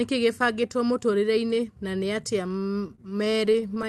Nĩkĩĩ gĩbangĩtwo mũtũrĩreinĩ na nĩatĩa merĩ